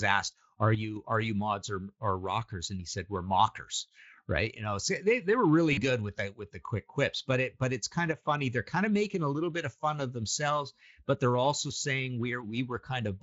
asked, "Are you are you mods or, or rockers?" And he said, "We're mockers." Right? You know, so they they were really good with that with the quick quips, but it but it's kind of funny. They're kind of making a little bit of fun of themselves, but they're also saying we're we were kind of